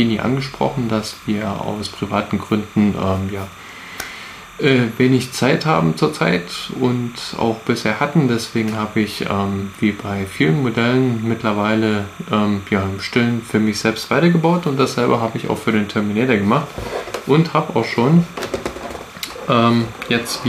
angesprochen, dass wir aus privaten Gründen ähm, ja äh, wenig Zeit haben zurzeit und auch bisher hatten. Deswegen habe ich ähm, wie bei vielen Modellen mittlerweile ähm, ja, im Stillen für mich selbst weitergebaut und dasselbe habe ich auch für den Terminator gemacht und habe auch schon ähm, jetzt, wie